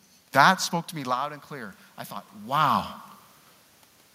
That spoke to me loud and clear. I thought, wow.